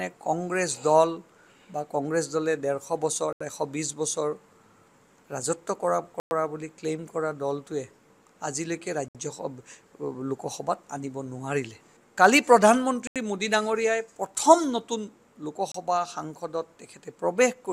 কংগ্ৰেছ দল বা কংগ্ৰেছ দলে ডেৰশ বছৰ এশ বিছ বছৰ ৰাজত্ব কৰা কৰা বুলি ক্লেইম কৰা দলটোৱে আজিলৈকে ৰাজ্যসভা লোকসভাত আনিব নোৱাৰিলে কালি প্ৰধানমন্ত্ৰী মোদী ডাঙৰীয়াই প্ৰথম নতুন লোকসভা সাংসদত তেখেতে প্ৰৱেশ